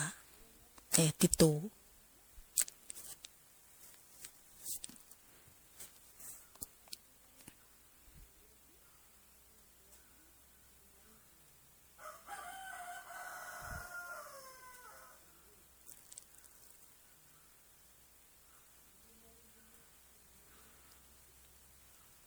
e titou.